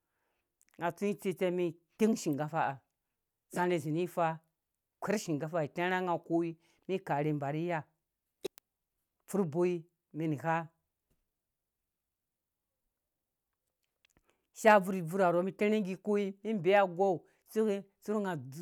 nga tsũ itse cɛ mi tɛng shinkafa ha tsãrhã zĩ ni fa kwɛr shinkafa ha tɛrhã nga koi mɛn karhe ba shi iya furh boi mɛn igha ishaa abvurbvurha rɔ mɛn tɛrhã ngge ikoi mɛn bee agou tsuke tsu nga